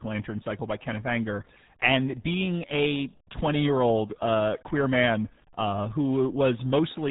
Lantern cycle by Kenneth Anger. And being a 20 year old uh, queer man uh, who was mostly